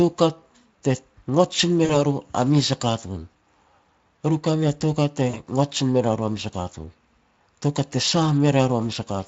toukat te ngot sin mea ru a mes a katun. Eru ka mei a toukat te ngot sin mea ria ru a mes a katun. Toukat te sah me ria ru a mes a katun,